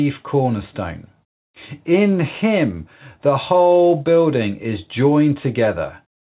cornerstone. In him, the whole building is joined together